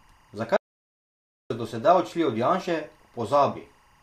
Zakaj so do sedaj odšli od Janše, v pozabi?